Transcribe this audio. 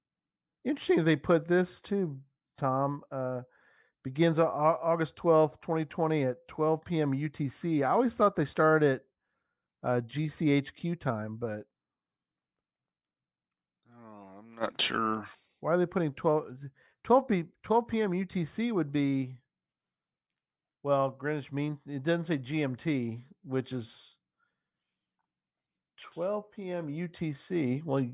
interesting they put this too, Tom. Uh, begins August 12th, 2020 at 12 p.m. UTC. I always thought they started at uh, GCHQ time, but. Oh, I'm not sure. Why are they putting 12, 12, p, 12 p.m. UTC would be, well, Greenwich Mean, it doesn't say GMT, which is 12 p.m. UTC. Well,